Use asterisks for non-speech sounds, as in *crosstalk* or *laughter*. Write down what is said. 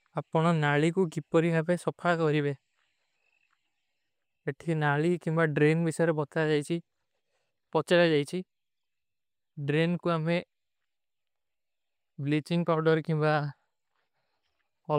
ଆପକା ନାଲୀ କୋ ଗିପରୀ ଆପକା ସ୍ଵାଗତ ହୈ। *hesitation* ନାଲୀ କେଂବା ଡ୍ରେନ ଵିଶର ବତ୍ତା ଜାଈଚୀ *hesitation* ପଚ୍ଚଲା ଜାଈଚୀ ଡ୍ରେନ କୋ ଅମେ ବ୍ଲେଚିଂଗ ପାଉଡର କେଂବା